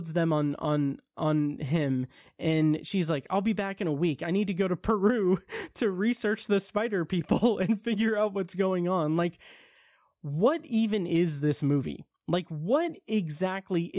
them on on on him, and she's like, "I'll be back in a week. I need to go to Peru to research the spider people and figure out what's going on." Like, what even is this movie? Like, what exactly